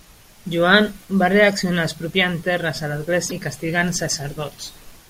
Joan va reaccionar expropiant terres a l'Església i castigant sacerdots.